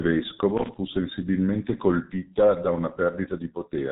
principe-vescovo fu sensibilmente colpita da una perdita di potere.